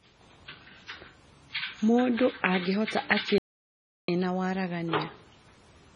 Mũndũ angĩhota atĩa ena waragania?